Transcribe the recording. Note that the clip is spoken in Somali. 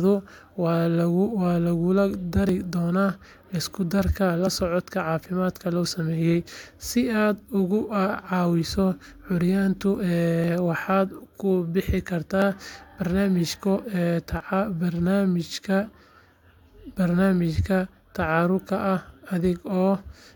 waxaa laguugu dari doonaa liiska dadka la socodka caafimaad loogu sameeyo. Si aad uga caawiso curyanta, waxaad ku biiri kartaa barnaamijyada tabaruca ah adiga oo